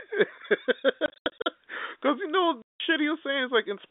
Cause you know the shit he was saying is like inspiring,